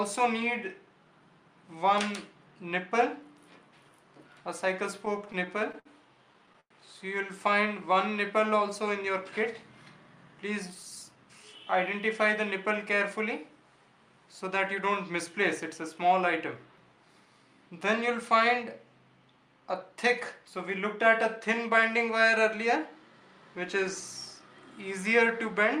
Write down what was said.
also need one nipple a cycle spoke nipple so you will find one nipple also in your kit please identify the nipple carefully so that you don't misplace it's a small item then you'll find a thick so we looked at a thin binding wire earlier which is easier to bend